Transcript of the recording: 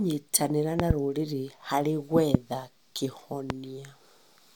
Tũkũnyitanĩra na rũrĩrĩ harĩ gwetha kĩhonia.